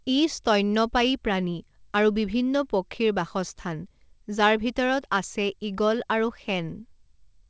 ই স্তন্যপায়ী প্ৰাণী আৰু বিভিন্ন পক্ষীৰ বাসস্থান, যাৰ ভিতৰত আছে ঈগল আৰু শেন।